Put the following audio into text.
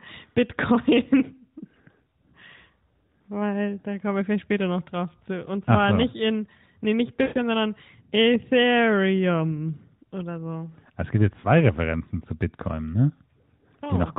Bitcoin. Weil da kommen wir vielleicht später noch drauf zu. Und zwar so. nicht in, nee, nicht Bitcoin, sondern Ethereum oder so. Ah, es gibt jetzt zwei Referenzen zu Bitcoin, ne? Oh. Die noch